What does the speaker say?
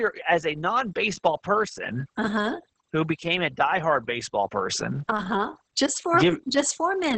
you as a non-baseball person uh-huh. who became a die-hard baseball person. Uh-huh. Just for give, just for a minute.